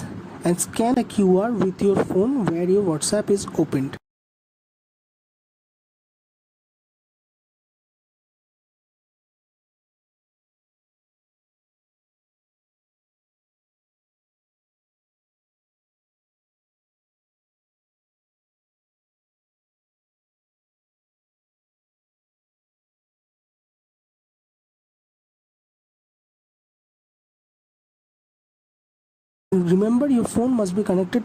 and scan a QR with your phone where your WhatsApp is opened. remember your phone must be connected